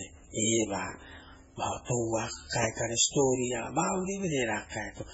vao toua kakae kare siposipoa, ra